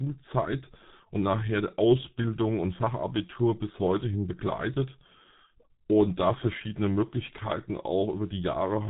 Schulzeit und nachher der Ausbildung und Fachabitur bis heute hin begleitet und da verschiedene Möglichkeiten auch über die Jahre